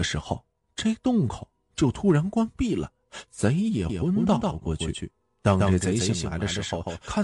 时候，这洞口就突然关闭了，贼也昏倒了过去。等这贼醒来的时候，看